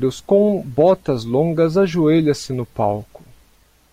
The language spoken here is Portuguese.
com botas longas ajoelha-se no palco.